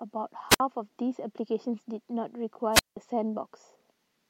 about half of these applications did not require sandbox